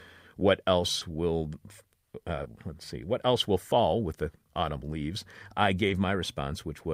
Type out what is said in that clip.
What else will uh, let's see, what else will fall with the autumn leaves? I gave my response, which